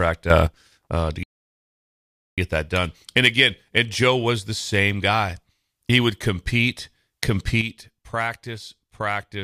uh, uh, to get that done. And again, and Joe was the same guy. He would compete, compete, practice, practice